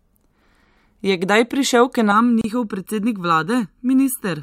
Je kdaj prišel k nam njihov predsednik vlade, minister?